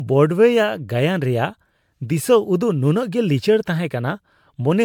ᱵᱨᱚᱰᱳᱭᱮ ᱜᱟᱭᱟᱱ ᱨᱮᱭᱟᱜ ᱫᱤᱥᱟᱹ ᱩᱫᱩᱜ ᱱᱩᱱᱟᱹᱜ ᱜᱮ ᱞᱤᱪᱟᱹᱲ ᱛᱟᱦᱮᱸ ᱠᱟᱱᱟ ᱾ ᱢᱚᱱᱮ